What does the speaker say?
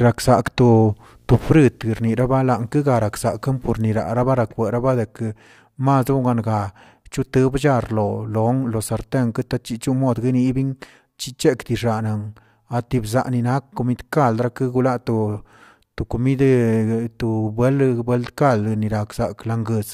raksakꞌ to- to fruit nirabalan guigaragsakan gornirara barak barneara wadekə masonganga choto bllarlo onlong lo sarten kota chichon modguenebin chichekꞌ diixanan atitani bzaanins komid kaldrakegoꞌlato to komidee to to buele buele lkal niraksakꞌ langos,